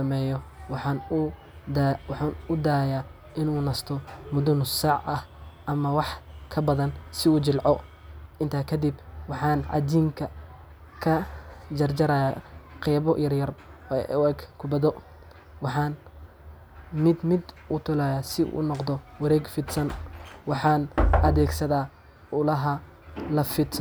dhammeeyo, waxaan u daaayaa in uu nasto muddo nus saac ah ama wax ka badan si uu u jilco. Intaa kaddib, waxaan cajiinka ka jarayaa qaybo yaryar oo u eg kubbado, waxaana mid mid u tolaa si uu u noqdo wareeg fidsan. Waxaan adeegsadaa ulaha la fidsado